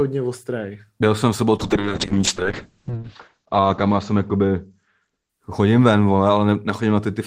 hodně ostrý. Byl jsem v sobotu tedy na těch místech hmm. a kam já jsem jakoby chodím ven, vole, ale nechodím na ty, ty